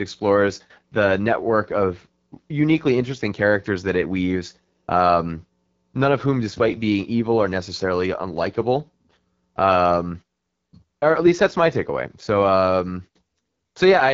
explores, the network of uniquely interesting characters that it weaves, um, none of whom, despite being evil, are necessarily unlikable. Um, or at least that's my takeaway. So, um, so yeah,